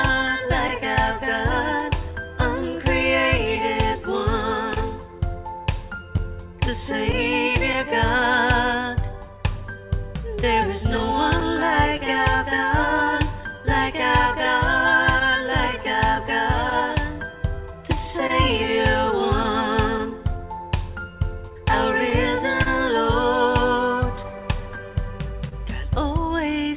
like our God, uncreated one, the Savior God. There's no one like our God, like our God, like our God, the Savior one, our risen Lord. God always